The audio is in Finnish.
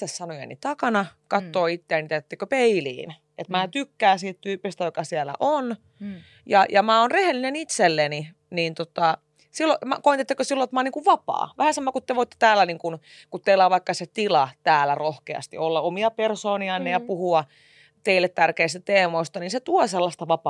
sanojeni takana, katsoa mm. itseäni, teettekö peiliin. Että mm. mä tykkään siitä tyypistä, joka siellä on. Mm. Ja, ja mä oon rehellinen itselleni, niin tota, silloin, mä, että silloin, että mä oon niin kuin vapaa? Vähän sama kuin te voitte täällä, niin kuin, kun teillä on vaikka se tila täällä rohkeasti olla omia persooniaanne mm. ja puhua teille tärkeistä teemoista, niin se tuo sellaista